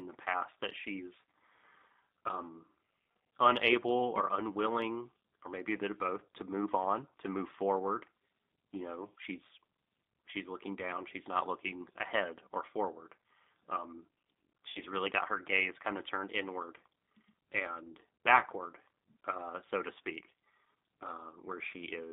the past, that she's um, unable or unwilling, or maybe a bit of both, to move on, to move forward. You know, she's she's looking down she's not looking ahead or forward um, she's really got her gaze kind of turned inward and backward uh, so to speak uh, where she